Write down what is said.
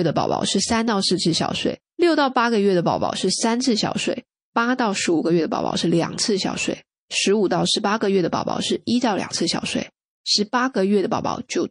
的宝宝是三到四次小睡，六到八个月的宝宝是三次小睡，八到十五个月的宝宝是两次小睡。十五到十八个月的宝宝是一到两次小睡，十八个月的宝宝就